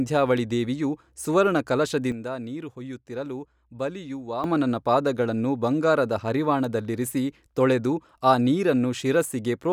ವಿಂಧ್ಯಾವಳಿದೇವಿಯು ಸುವರ್ಣ ಕಲಶದಿಂದ ನೀರು ಹೊಯ್ಯತ್ತಿರಲು ಬಲಿಯು ವಾಮನನ ಪಾದಗಳನ್ನು ಬಂಗಾರದ ಹರಿವಾಣದಲ್ಲಿರಿಸಿ ತೊಳೆದು ಆ ನೀರನ್ನು ಶಿರಸ್ಸಿಗೆ